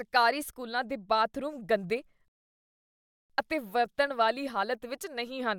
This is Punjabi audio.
ਸਰਕਾਰੀ ਸਕੂਲਾਂ ਦੇ ਬਾਥਰੂਮ ਗੰਦੇ ਅਤੇ ਵਰਤਣ ਲਈ ਵਾਲੀ ਹਾਲਤ ਵਿੱਚ ਨਹੀਂ ਹਨ।